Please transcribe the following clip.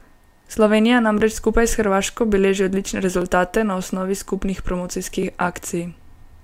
Slovenija namreč skupaj s Hrvaško beleži odlične rezultate na osnovi skupnih promocijskih akcij.